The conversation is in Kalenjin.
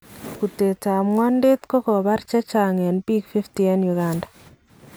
Butetab ngwandet kokabaar chechang en biik 50 en Uganda